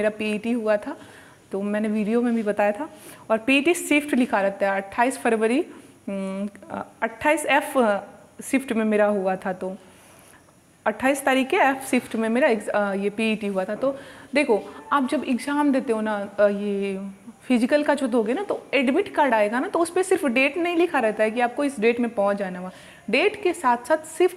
मेरा PET e हुआ था तो मैंने वीडियो में भी बताया था और पीईटी शिफ्ट e लिखा रहता है अट्ठाईस फरवरी अट्ठाईस एफ शिफ्ट में मेरा हुआ था तो अट्ठाईस तारीख के एफ शिफ्ट में मेरा ये पीईटी हुआ था तो देखो आप जब एग्ज़ाम देते हो ना ये फिजिकल का जो दोगे ना तो एडमिट कार्ड आएगा ना तो उस पर सिर्फ डेट नहीं लिखा रहता है कि आपको इस डेट में पहुंच जाना हुआ डेट के साथ साथ शिफ्ट